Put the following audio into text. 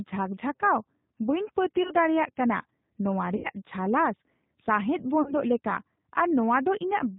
ᱡᱷᱟᱠ ᱡᱷᱟᱠᱟᱣ ᱵᱟᱹᱧ ᱯᱟᱹᱛᱭᱟᱹᱣ ᱫᱟᱲᱮᱭᱟᱜ ᱠᱟᱱᱟ ! ᱱᱚᱶᱟ ᱨᱮᱭᱟᱜ ᱡᱷᱟᱞᱟᱥ ᱥᱟᱸᱦᱮᱫᱽ ᱵᱚᱱᱫᱚᱜ ᱞᱮᱠᱟ, ᱟᱨ ᱱᱚᱶᱟ ᱫᱚ ᱤᱧᱟᱜ